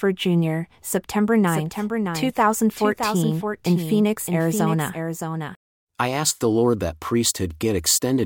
Jr., September 9, 2014, in Phoenix, Arizona. I ask the Lord that priesthood get extended